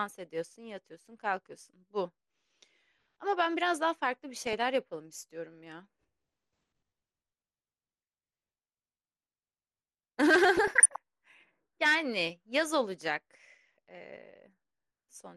dans ediyorsun, yatıyorsun, kalkıyorsun. Bu. Ama ben biraz daha farklı bir şeyler yapalım istiyorum ya. Yani yaz olacak eee, sonuç